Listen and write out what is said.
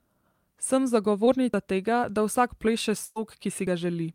Sem zagovornica tega, da vsak pleše slog, ki si ga želi.